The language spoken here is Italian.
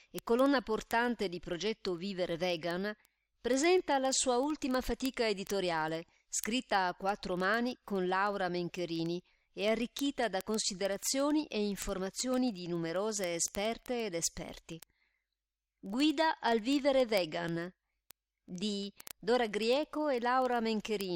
e colonna portante di progetto Vivere Vegan, presenta la sua ultima fatica editoriale, scritta a quattro mani con Laura Mencherini e arricchita da considerazioni e informazioni di numerose esperte ed esperti. Guida al vivere vegan di Dora Grieco e Laura Mencherini,